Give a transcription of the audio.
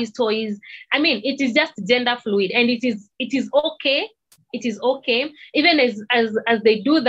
toys i mean it is just gender fluid and it is it is okay it is okay. Even as, as as they do